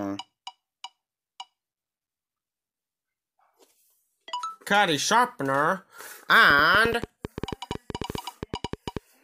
Caddy Sharpener and...